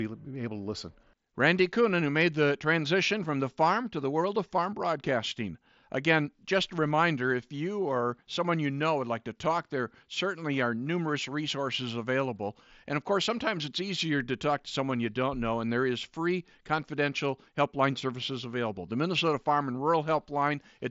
able to listen. Randy Coonan, who made the transition from the farm to the world of farm broadcasting. Again, just a reminder if you or someone you know would like to talk, there certainly are numerous resources available. And of course, sometimes it's easier to talk to someone you don't know, and there is free confidential helpline services available. The Minnesota Farm and Rural Helpline, it's